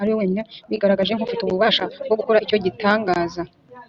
ari we wenyine wigaragaje nk’ufite ububasha bwo gukora icyo gitangaza;